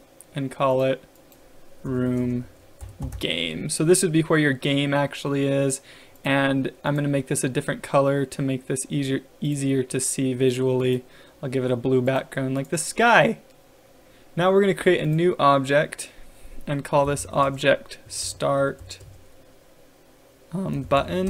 and call it room game. So this would be where your game actually is. And I'm going to make this a different color to make this easier, easier to see visually. I'll give it a blue background like the sky. Now we're going to create a new object and call this object start um, button,